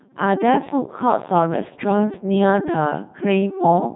are there food courts or restaurants near The Claymore